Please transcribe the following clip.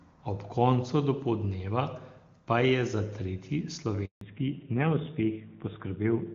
Ob koncu dopoldneva pa je za tretji slovenski neuspeh poskrbel